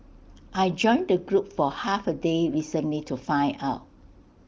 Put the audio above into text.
I joined the group for half A day recently to find out